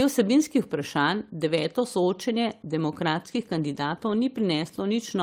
vsebinskih vprašanj deveto soočenje demokratskih kandidatov ni prineslo nič